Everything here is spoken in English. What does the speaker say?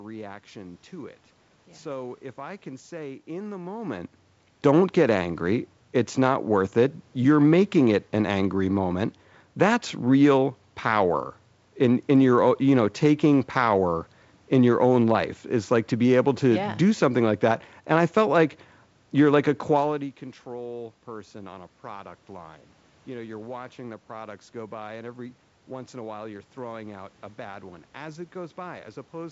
reaction to it. Yeah. So if I can say in the moment, don't get angry. It's not worth it. You're making it an angry moment. That's real power in, in your, you know, taking power in your own life is like to be able to yeah. do something like that. And I felt like you're like a quality control person on a product line. You know, you're watching the products go by, and every once in a while you're throwing out a bad one as it goes by, as opposed